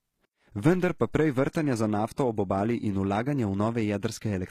Vendar pa prej vrtanje za nafto ob obali in vlaganje v nove jedrske